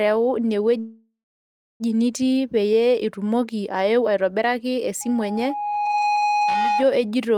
Emareu inewueji nitii peyie itumoki ayeu aitobiraki esimu enye ? Amu ijo ejito